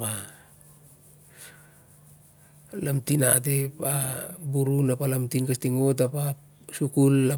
a lamtia ati apa burun ap a lamtin kating ot ap a sukul ap